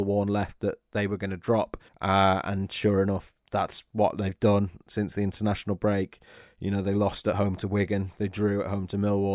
Warne left that they were going to drop. Uh, and sure enough, that's what they've done since the international break. You know, they lost at home to Wigan, they drew at home to Millwall,